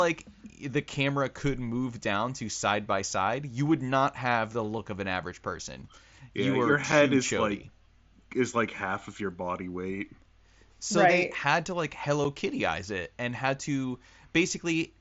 like the camera could move down to side by side, you would not have the look of an average person. Yeah, you your head is chody. like is like half of your body weight. So right. they had to like Hello Kitty eyes it and had to basically